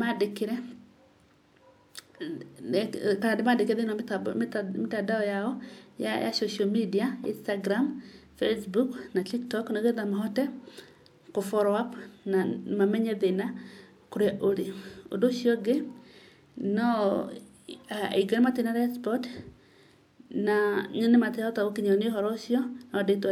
ndĩmandĩkĩre thĩiniĩ wa mĩtandao yao, ya social media instagram, facebook na tiktok, nĩgetha mahote kũ follow up na mamenye thĩna kũrĩa ũrĩ. Ũndũ ũcio ũngĩ, no, ingĩona matina respond na nyone matirahota gũkinyĩrwo nĩ ũhoro ũcio, nondĩtware